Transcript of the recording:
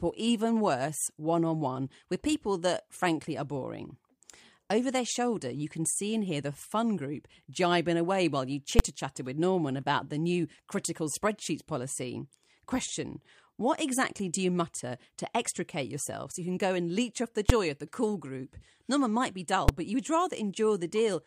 or even worse, one on one, with people that frankly are boring. Over their shoulder, you can see and hear the fun group jibing away while you chitter chatter with Norman about the new critical spreadsheets policy. Question What exactly do you mutter to extricate yourself so you can go and leech off the joy of the cool group? Norman might be dull, but you would rather endure the deal,